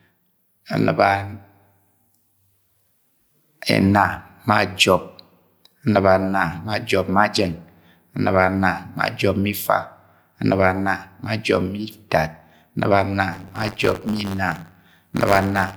Anɨb anna ma jọp. Anɨb anna ma jọp ma ifa. Anɨb anna ma jọp ma itad. Anɨb anna ma jọp ma inna. Anɨb anna